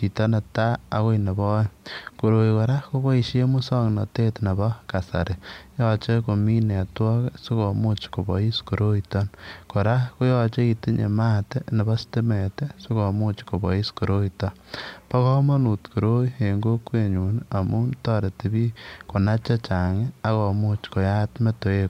chito netai akoi nebo oeng. Koroi kora koboisie musongnotet nebo kasari yochei komi network sikomuch kobois koroi kora koyochei itinye maat nebo sitimet sikomuch kobois koroiton bo komonut koroi eng kokwetnyun amun toreti piik konai tuguuk chechang koyat metewekwa